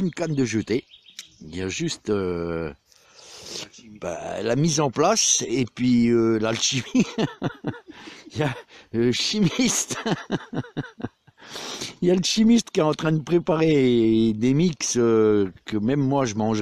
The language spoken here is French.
canne de jetée. Il y a juste euh, bah, la mise en place et puis euh, l'alchimie. il y a le chimiste Il y a le chimiste qui est en train de préparer des mix euh, que même moi je ne mangerai